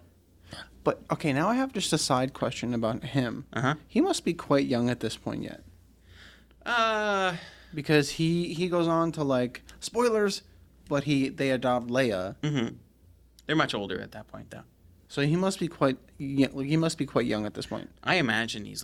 But okay, now I have just a side question about him. Uh-huh. He must be quite young at this point yet. Uh because he he goes on to like spoilers, but he they adopt Leia. Mm-hmm. They're much older at that point though. So he must be quite he must be quite young at this point. I imagine he's